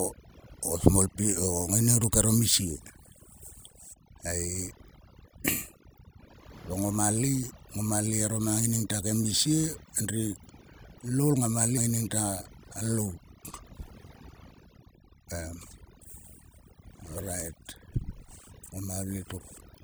o smol pis ngaining ruk kero mi sie ei. Va ngoma lei. ngoma lei orom a ngaining ta kemisie. Endri loul ngama lei ngaining ta alout em orait ngoma vle tok.